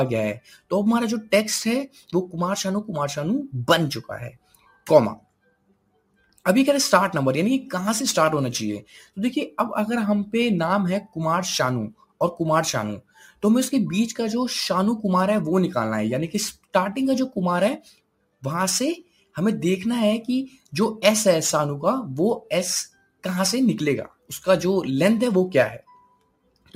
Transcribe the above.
गया है तो अब हमारा जो टेक्स्ट है वो कुमार सानू कुमार सानू बन चुका है कॉमा अभी रहे स्टार्ट नंबर यानी कि कहाँ से स्टार्ट होना चाहिए तो देखिए अब अगर हम पे नाम है कुमार शानू और कुमार शानू तो हमें उसके बीच का जो शानू कुमार है वो निकालना है यानी कि स्टार्टिंग का जो कुमार है वहां से हमें देखना है कि जो एस है शानू का वो एस कहाँ से निकलेगा उसका जो लेंथ है वो क्या है